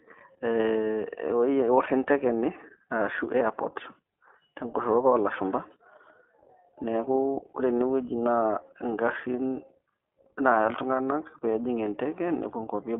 eeor enteke ene ashu airport tenkutuk olashumba. Neaku kore enewueji naa ingarin naaya iltung'ana pee ejing' enteke peepuo inkwapi e